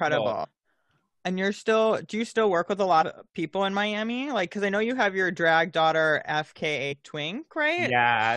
incredible. And you're still, do you still work with a lot people in Miami? Like, cause I know you have your drag daughter, FKA Twink, right? Yeah,